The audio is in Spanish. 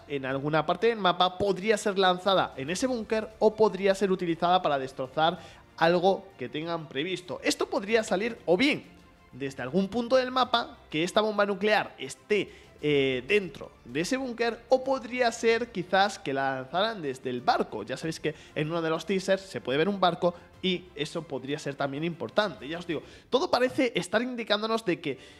en alguna parte del mapa, podría ser lanzada en ese búnker o podría ser utilizada para destrozar algo que tengan previsto. Esto podría salir o bien desde algún punto del mapa que esta bomba nuclear esté eh, dentro de ese búnker o podría ser quizás que la lanzaran desde el barco. Ya sabéis que en uno de los teasers se puede ver un barco y eso podría ser también importante. Ya os digo, todo parece estar indicándonos de que